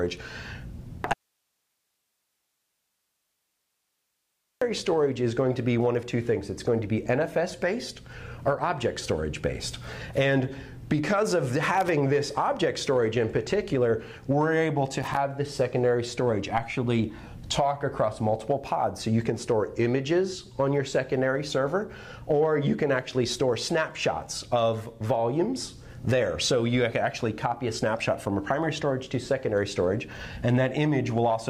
As secondary storage is going to be one of two things. It's going to be NFS based or object storage based. And because of having this object storage in particular, we're able to have this secondary storage actually talk across multiple pods. So you can store images on your secondary server, or you can actually store snapshots of volumes there. So you can actually copy a snapshot from a primary storage to secondary storage, and that image will also